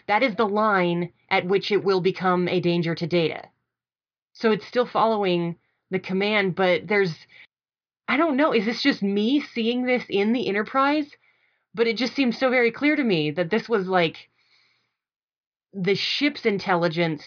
That is the line at which it will become a danger to data. So it's still following the command, but there's, I don't know, is this just me seeing this in the Enterprise? But it just seems so very clear to me that this was like the ship's intelligence